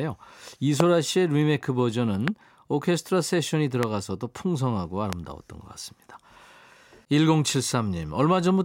이소라 씨의 리메이크 버전은 오케스트라 세션이 들어가서도 풍성하고 아름다웠던 것 같습니다. 1073님, 얼마 전부터